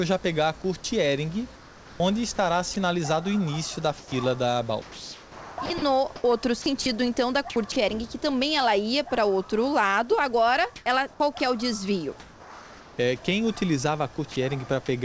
já pegar a Kurt Ehring, onde estará sinalizado o início da fila da balsa. E no outro sentido, então, da Kurt Ehring, que também ela ia para outro lado, agora ela qual que é o desvio? É, quem utilizava a Kurt-Ehring para